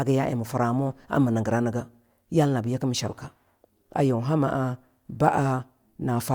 hagin ya en mi framu ami nigiraniga. ayun hama a baa na fa